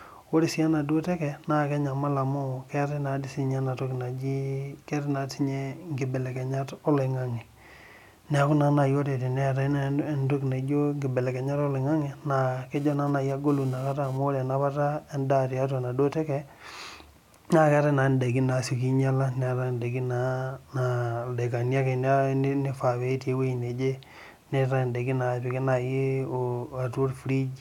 ore si enateke na kenyamal amu keetae si enatoki naji nibelekenyat oloingangi neaku ore teneetae nibelekenyat oloingangi na kejo agolu enapata endaa tiatua enaduo teke na keetae ndakin nasieki ainyala neetae ndakin naa ildakani ake pifaa petii ewoi neje neetae na orfige epiki